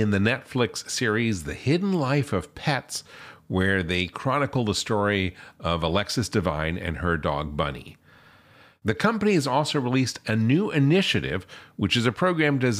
the Netflix series The Hidden Life of Pets, where they chronicle the story of Alexis Devine and her dog Bunny. The company has also released a new initiative, which is a program